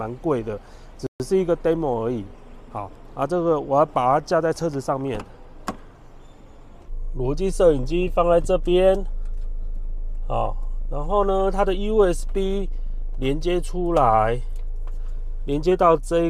蛮贵的，只是一个 demo 而已。好，啊，这个我要把它架在车子上面。逻辑摄影机放在这边，好，然后呢，它的 USB 连接出来，连接到这一